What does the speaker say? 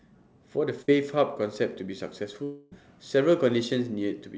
for the faith hub concept to be successful several conditions near to be